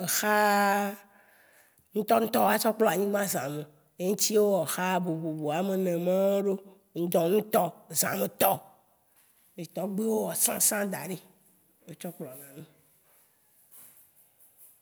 éxa tɔŋtɔ a tsɔ kplɔ anyigbã zãméo. Yé ŋ'tsi o wɔ éxa vovovo aménɛ mawo ɖo. Ŋ'dɔnutɔ. zãmètɔ. Yé togbuiwo wɔ sãsã daɖi, yé wó tsɔ kplɔna nu.